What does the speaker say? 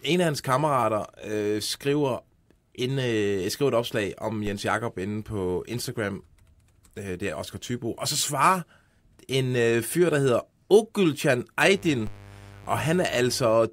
en af hans kammerater øh, skriver, en, øh, skriver et opslag om Jens Jakob inde på Instagram. Øh, det er Oscar Tybo. Og så svarer en øh, fyr, der hedder Ogulchan Aydin, og han er altså